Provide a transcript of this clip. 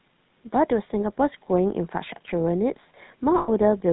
but with Singapore's growing infrastructural needs more older